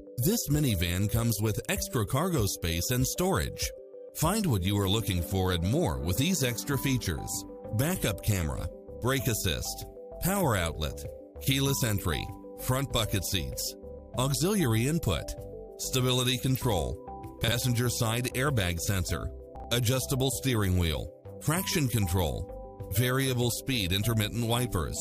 This minivan comes with extra cargo space and storage. Find what you are looking for and more with these extra features. Backup camera, brake assist, power outlet, keyless entry, front bucket seats, auxiliary input, stability control, passenger side airbag sensor, adjustable steering wheel, traction control, variable speed intermittent wipers,